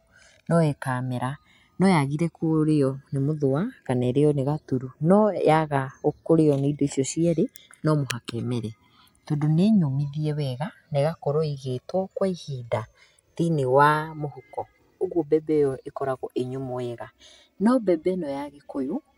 no ĩkamera, no yagire kũrĩo nĩ mũthũa kana ĩrĩo nĩ gaturu, no yaga kũrĩo nĩ indo icio cierĩ, no mũhaka ĩmere tondũ nĩ nyũmithie wega na ĩgakorwo ĩigĩtwo kwa ihinda thĩiniĩ wa mũhuko, kũoguo mbembe ĩo ĩkoragwo ĩ nyũmũ wega. No mbembe ĩno ya gĩkũyũ,